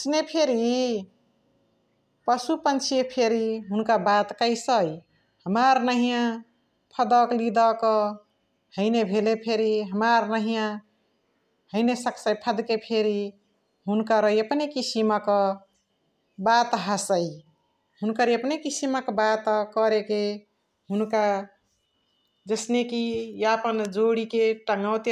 ओसने फेरी पसु पन्छी फेरी हुन्का बात कै साइ । हमार नहिय फदक लिदक हैने भेले फेरि, हमार नहिय हैने सक्साइ फदके फेरी हुनुकर यपने किसिम क बात हसै । हुनुकर यपने किसिम क बात कर के, हुनुका जसने कि यपन जोदी क तगवा